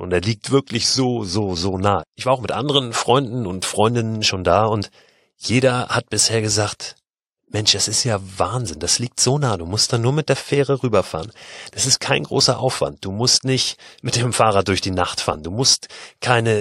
Und er liegt wirklich so, so, so nah. Ich war auch mit anderen Freunden und Freundinnen schon da und jeder hat bisher gesagt, Mensch, das ist ja Wahnsinn, das liegt so nah, du musst da nur mit der Fähre rüberfahren. Das ist kein großer Aufwand, du musst nicht mit dem Fahrrad durch die Nacht fahren, du musst keine